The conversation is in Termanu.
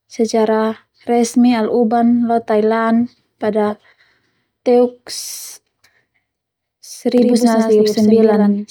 secara resmi ala uban lo Thailand pada Teuk seribu sembilan ratus tiga puluh sembilan